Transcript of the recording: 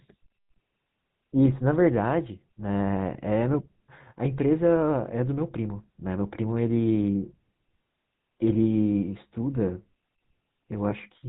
Isso, na verdade, né, é meu, a empresa é do meu primo, né? Meu primo ele ele estuda, eu acho que